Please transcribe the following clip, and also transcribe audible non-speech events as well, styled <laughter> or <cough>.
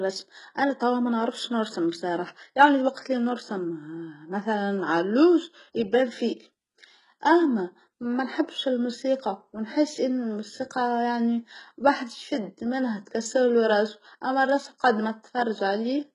الرسم، أنا توا ما نعرفش نرسم بصراحه، يعني الوقت اللي نرسم <hesitation> مثلا علوش يبان فيل، أما ما نحبش الموسيقى ونحس أن الموسيقى يعني الواحد يفد منها تكسرلو راسو أما الرسم قد ما تفرج عليه